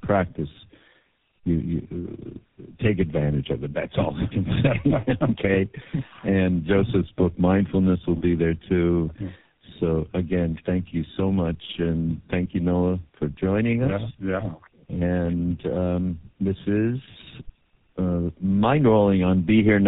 practice. You, you take advantage of it. That's all I can say. okay. And Joseph's book, Mindfulness, will be there too. So, again, thank you so much. And thank you, Noah, for joining us. Yeah. yeah. And um, this is uh, Mindrolling on Be Here